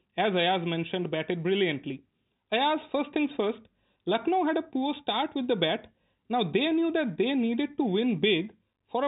as Ayaz mentioned, batted brilliantly. Ayaz, first things first, Lucknow had a poor start with the bat. Now they knew that they needed to win big for a